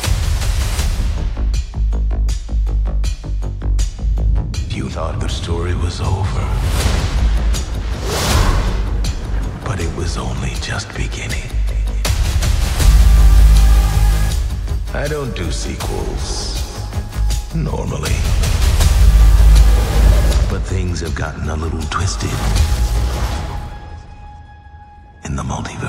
You thought the story was over. just beginning. I don't do sequels. Normally. But things have gotten a little twisted. In the multiverse.